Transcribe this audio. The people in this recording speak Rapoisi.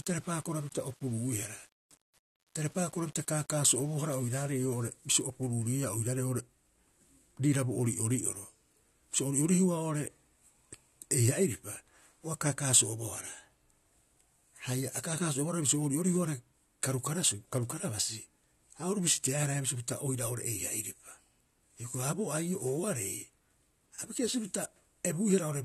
tare paakorapita opuruuihara, tare paakorapita kaakaaso'obohara oiraarei oo'ore bisio upuruuriiaa oiraarei oo'ore riira bo ori'ori'oro. Bisio o ori'orihua oo'ore eiha iripa o a kaakaaso'obohara. Haia a kaakaaso'o bohara bisio o ori'orihua oo'ore karukara subu, karukara basi a oru bisi teaehara haia bisio pita oira oo'ore eiha iripa. Hioko'i a bo ai'o'ooarei a biki'asipita ebuihara oo'ore